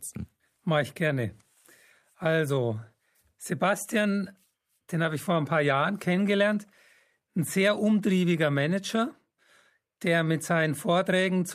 setzen? Mach ich gerne. Also, Sebastian, den habe ich vor ein paar Jahren kennengelernt. Ein sehr umtriebiger Manager, der mit seinen Vorträgen zu